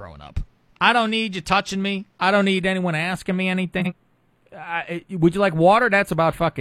throwing up. I don't need you touching me. I don't need anyone asking me anything. I, would you like water? That's about fucking